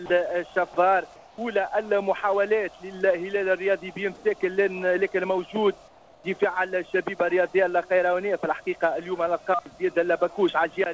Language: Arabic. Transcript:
الشفار اولى المحاولات للهلال الرياضي بامساك لكن موجود دفاع الشبيبه الرياضيه القيروانيه في الحقيقه اليوم لقاء زياد اللبكوش على الجهه